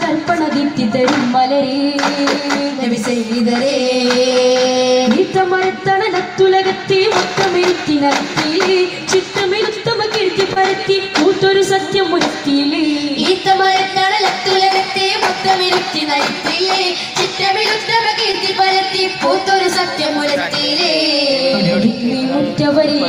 സുമതർപ്പണ ദീപ്തി തരും മലരേ നബിസൈനിതരേ നീത്തമരത്തണലത്തുലകത്തെ നടത്തി ചിത്തമെടുത്തമ പരത്തി കൂത്തൊരു സത്യം ഒരുത്തിയില്ലേ